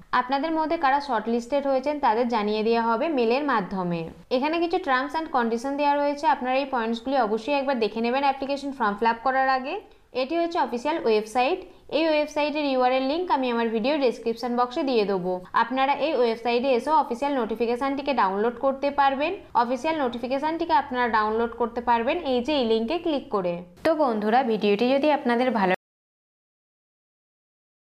আপনাদের মধ্যে কারা শর্টলিস্টেড হয়েছেন তাদের জানিয়ে দেওয়া হবে মেলের মাধ্যমে এখানে কিছু টার্মস অ্যান্ড কন্ডিশন দেওয়া রয়েছে আপনারা এই পয়েন্টসগুলি অবশ্যই একবার দেখে নেবেন অ্যাপ্লিকেশন ফর্ম ফিল করার আগে এটি হচ্ছে অফিসিয়াল ওয়েবসাইট এই ওয়েবসাইটের ইউআরএল লিঙ্ক আমি আমার ভিডিও ডেসক্রিপশন বক্সে দিয়ে দেবো আপনারা এই ওয়েবসাইটে এসেও অফিসিয়াল নোটিফিকেশানটিকে ডাউনলোড করতে পারবেন অফিসিয়াল নোটিফিকেশানটিকে আপনারা ডাউনলোড করতে পারবেন এই যে এই লিঙ্কে ক্লিক করে তো বন্ধুরা ভিডিওটি যদি আপনাদের ভালো